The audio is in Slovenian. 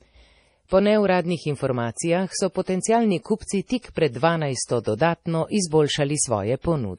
Po neuradnih informacijah so potencialni kupci tik pred dvanajsto dodatno izboljšali svoje ponudbe.